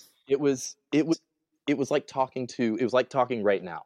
It was it was it was like talking to it was like talking right now,